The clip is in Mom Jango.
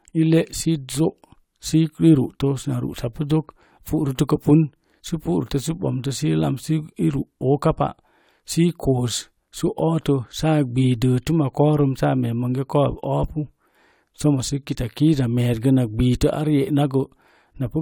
i le’ sə i zo sə i rútə na ru'sazok puritkə pun na pu'rətə sə i lams sə i koossə otə saa gee də təmma koun rəm sa mee monge koub oopu kita kiiza meez gə na ɓitə ar ye'na gə